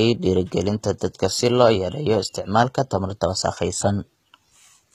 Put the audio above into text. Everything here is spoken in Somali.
dhiirigelinta dadka si loo yareeyo isticmaalka tamarta wasakhaysan.